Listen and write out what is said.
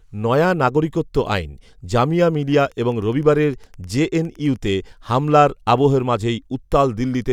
নয়া নাগরিকত্ব আইন, জামিয়া মিলিয়া এবং রবিবারের জেএনইউতে হামলার আবহের মাঝেই উত্তাল দিল্লিতে